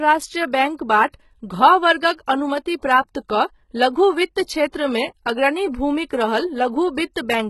राष्ट्र बैंकबाट घ वर्गक अनुमति प्राप्त कऽ लघु वित्त क्षेत्रमे अग्रणी भूमिक रहल लघु बित्त बैंक